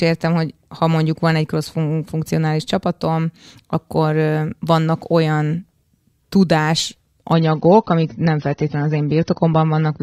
értem, hogy ha mondjuk van egy cross-funkcionális csapatom, akkor vannak olyan tudás anyagok, amik nem feltétlenül az én birtokomban vannak,